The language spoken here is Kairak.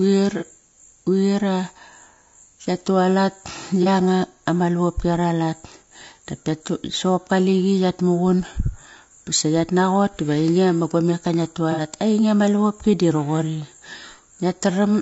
quir yatualat na yanga ama lavopki ara lat, soqop kaliqi yat muqun basa yat naqot ive einge ma gomeka ngia tualat. Ainge ma lavopki di roqori, ngiat taram